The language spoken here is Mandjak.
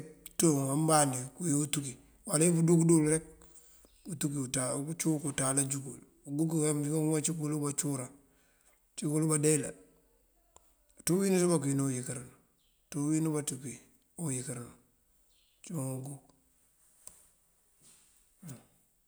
pëënţon ambandí këwín untúki, uwala wí këndúu këndúu wël untúk bëţ. Unk cíwun pënţáal ajuŋ wël. Uguk ajá mëënjo uwac bacuran ţí ubúrú bandeela ţí uwínu bá këwín uyinkirin, ţí uwínu bá ţí këwín oyinkirinu cíwun uguk.